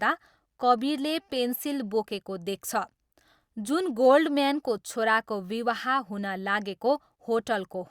कबिरले pencil बोकेको देख्छ जुन गोल्डम्यानको छोराको विवाह हुन लागेको होटलको